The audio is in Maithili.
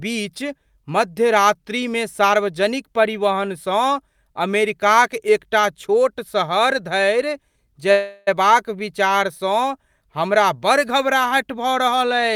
बीच मध्यरात्रिमे सार्वजनिक परिवहनसँ अमेरिकाक एकटा छोट सहर धरि जयबाक विचारसँ हमरा बड़ घबराहटि भऽ रहल